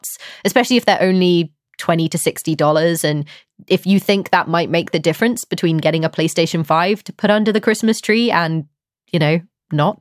especially if they're only 20 to 60 dollars and if you think that might make the difference between getting a PlayStation 5 to put under the Christmas tree and, you know, not.